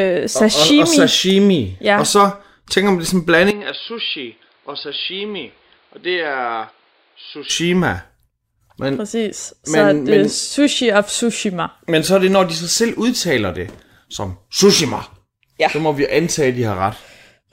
øh, sashimi. Og, og, og sashimi. Ja. Og så tænker man, det er sådan en blanding af sushi og sashimi. Og det er sushima. Men, Præcis. Så men, det er men, sushi of sushima. Men så er det, når de så selv udtaler det som sushima. Ja. Så må vi antage, at de har ret.